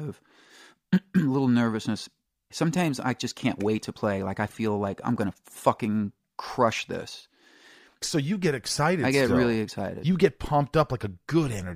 of little nervousness sometimes I just can't wait to play. Like I feel like I'm gonna fucking crush this. So you get excited. I get still. really excited. You get pumped up like a good energy.